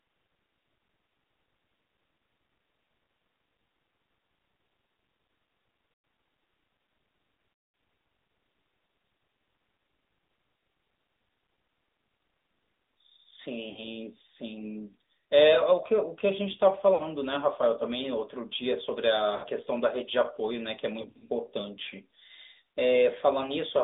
Sim, sim. É o que, o que a gente estava falando, né, Rafael, também outro dia sobre a questão da rede de apoio, né, que é muito importante. É, falando nisso,